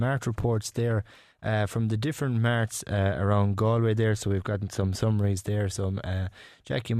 mart reports there uh, from the different marts uh, around Galway there. So we've gotten some summaries there. Some uh, Jack, you